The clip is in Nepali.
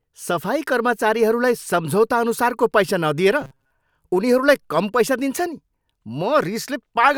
सफाई कर्मचारीहरूलाई सम्झौताअनुसारको पैसा नदिएर उनीहरूलाई कम पैसा दिन्छ नि म रिसले